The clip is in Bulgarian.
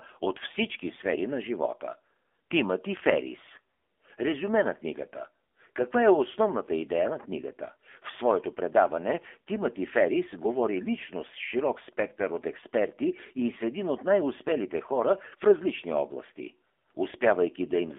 от всички сфери на живота. Тимати Ферис. Резюме на книгата. Каква е основната идея на книгата? В своето предаване Тимати Ферис говори лично с широк спектър от експерти и с един от най-успелите хора в различни области – Успявайки да им